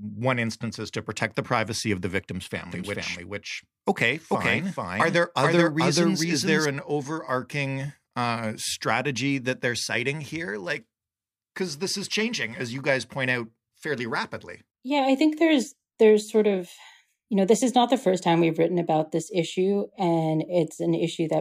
one instance is to protect the privacy of the victim's family, which, okay, fine. Are there other reasons? Is there an overarching uh, strategy that they're citing here? Like, because this is changing, as you guys point out, fairly rapidly. Yeah, I think there's there's sort of you know this is not the first time we've written about this issue, and it's an issue that